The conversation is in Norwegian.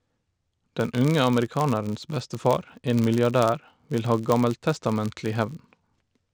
Den unge amerikanerens bestefar, en milliardær , vil ha gammeltestamentlig hevn.